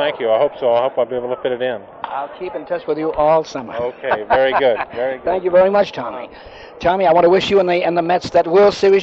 thank you. I hope so. I hope I'll be able to fit it in. I'll keep in touch with you all summer. Okay, very good. Very good. thank you very much, Tommy. Tommy, I want to wish you and the, and the Mets that World Series